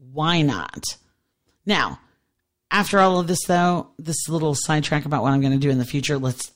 Why not? Now, after all of this, though, this little sidetrack about what I'm going to do in the future, let's